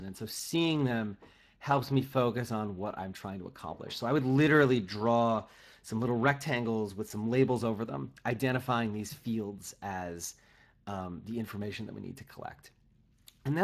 and so seeing them helps me focus on what I'm trying to accomplish. So I would literally draw some little rectangles with some labels over them, identifying these fields as um, the information that we need to collect. And then